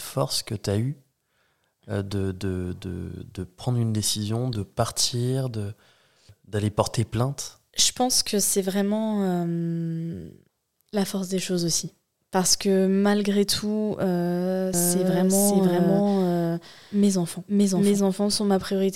force que tu as eue euh, de, de, prendre une décision, de partir, d'aller porter plainte Je pense que c'est vraiment euh, la force des choses aussi. Parce que malgré tout, euh, c'est vraiment mes enfants. Mes enfants sont ma priorité